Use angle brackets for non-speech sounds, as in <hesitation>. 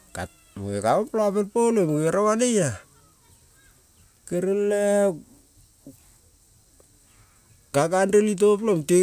ka muge ka gompola pel poloi muge gere bonoi-a kerel <hesitation> ka ganrel itemo peleng mute